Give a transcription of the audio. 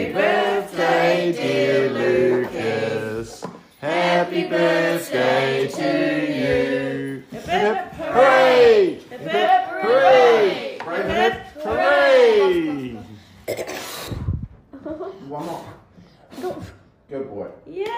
birthday, dear Lucas. Happy birthday to you. Hooray! Hooray! Hooray! One more. Good boy.